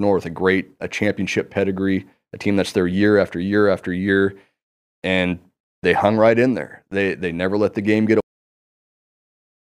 North, a great a championship pedigree, a team that's there year after year after year, and they hung right in there. They they never let the game get